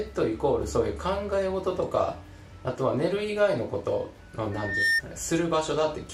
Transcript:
ッドイコールそういう考え事とかあとは寝る以外のことの何て言うんですかねする場所だって